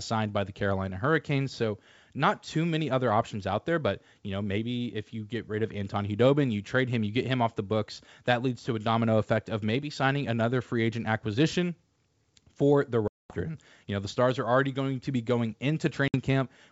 signed by the Carolina Hurricanes. So not too many other options out there, but you know, maybe if you get rid of Anton Khudobin, you trade him, you get him off the books, that leads to a domino effect of maybe signing another free agent acquisition for the And, you know, the Stars are already going to be going into training camp